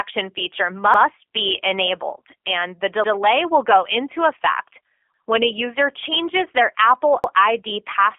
protection feature must be enabled, and the delay will go into effect when a user changes their Apple ID